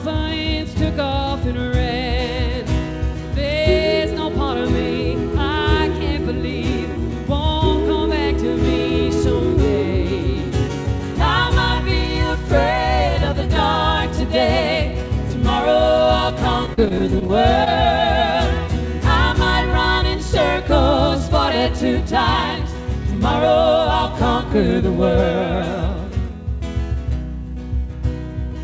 two times. Tomorrow I'll conquer the world.